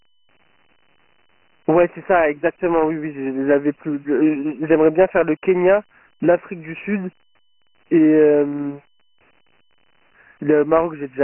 Ouais, c'est ça, exactement, oui, oui, je les avais plus. Le- J'aimerais bien faire le Kenya, l'Afrique du Sud et, euh, Le Maroc, j'ai déjà